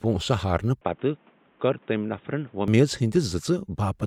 پۄنٛسہٕ ہارنہٕ پتہٕ کٔر تٔمۍ نفرن وۄمیز ہندِ زٕژِ باپت